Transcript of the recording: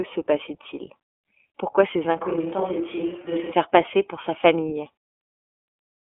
se passait-il Pourquoi ces inconnus tentaient-ils de se faire passer pour sa famille